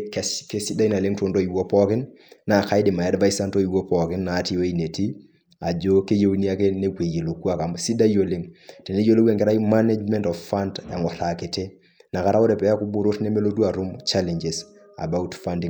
seidai nale naleng' too ntoiwo pookin naa kaidim aidvaisa intoiwo pookin etii eweji netii ajo keyeuni ake nepoye ilo kuaka amuu eisidai oleng' teneyolou enkerai cs[management of funds]cs eng'or aa kiti inakata ore peeku botorr nemelotu atum cs[challenges about funding]cs